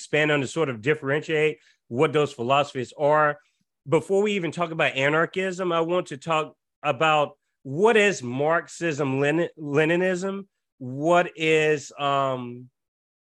expand on to sort of differentiate what those philosophies are. Before we even talk about anarchism, I want to talk about what is Marxism, Leninism, what is um,